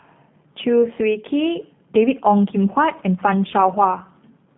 Chew Swee Kee David Ong Kim Huat and Fan Shao Hua